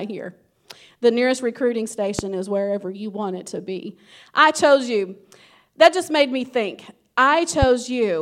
here. The nearest recruiting station is wherever you want it to be. I chose you. That just made me think. I chose you.